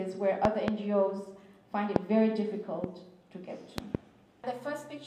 where other NGOs find it very difficult to get to. The first